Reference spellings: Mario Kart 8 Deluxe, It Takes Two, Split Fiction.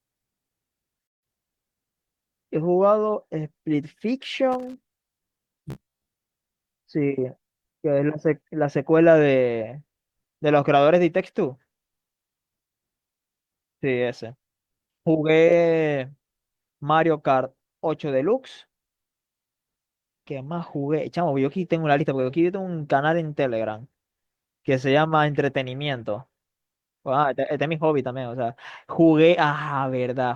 He jugado Split Fiction, sí, que es la, sec- la secuela de, de los creadores de It Takes Two. Sí, ese. Jugué Mario Kart 8 Deluxe. ¿Qué más jugué? Chamo, yo aquí tengo una lista, porque aquí tengo un canal en Telegram que se llama Entretenimiento. Pues, Ah, este, este es mi hobby también, o sea, jugué, ah, verdad,